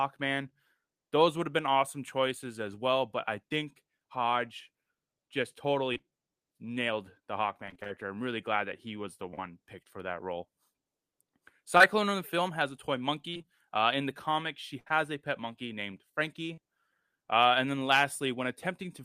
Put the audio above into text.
Hawkman. Those would have been awesome choices as well, but I think Hodge just totally nailed the Hawkman character. I'm really glad that he was the one picked for that role. Cyclone in the film has a toy monkey. Uh, in the comics, she has a pet monkey named Frankie. Uh, and then lastly, when attempting to